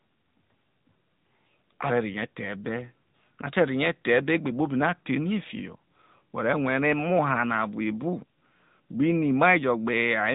a re rehie the ebe a terehie the ebe ogbe kpobi no a the rie fiho whe re rue no emoha na buobu gbini maijo gbe